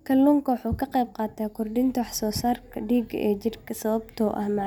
Kalluunku waxa uu ka qaybqaataa kordhinta wax soo saarka dhiigga ee jidhka sababtoo ah